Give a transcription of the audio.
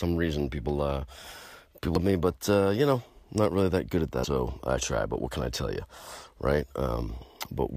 some reason, people uh, people love me, but uh, you know, not really that good at that. So I try. But what can I tell you, right? Um, but